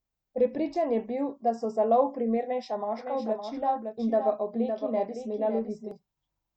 Prepričan je bil, da so za lov primernejša moška oblačila in da v obleki ne bi smela loviti.